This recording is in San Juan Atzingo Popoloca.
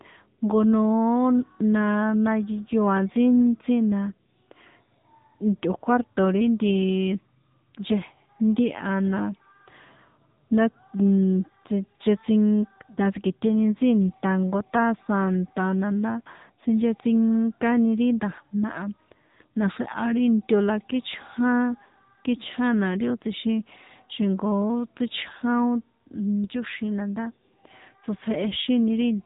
jnko noó na nayoa ntsíntsi na tꞌo̱ cuárto̱ ri nti nchejnti a na ndá nn tsinchetsink na tsi̱kiṭeni ntsí nta jnko taza nta na ndá tsinchetsinkani ri nda̱jna a naxreha ri into la kíchján kíchjan na ri ó tsjixin xi̱jnko tsíchjan ó yóxin na ndá tsotsjexini ri into